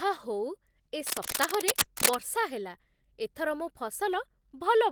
ଯାହାହଉ, ଏ ସପ୍ତାହରେ ବର୍ଷା ହେଲା । ଏଥର ମୋ ଫସଲ ଭଲ